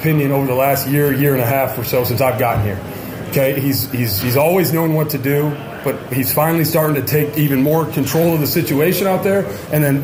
opinion, over the last year, year and a half or so since I've gotten here. Okay, he's he's he's always known what to do, but he's finally starting to take even more control of the situation out there, and then